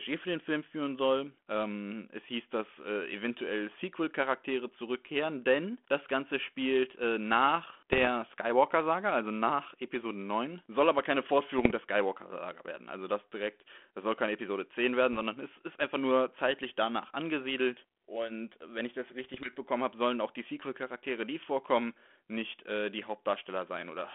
Regie für den Film führen soll. Ähm, es hieß, dass äh, eventuell Sequel-Charaktere zurückkehren, denn das Ganze spielt äh, nach der Skywalker-Saga, also nach Episode 9. Soll aber keine Fortführung der Skywalker-Saga werden. Also das direkt, das soll keine Episode 10 werden, sondern es ist einfach nur zeitlich danach angesiedelt. Und wenn ich das richtig mitbekommen habe, sollen auch die Sequel-Charaktere, die vorkommen, nicht äh, die Hauptdarsteller sein, oder?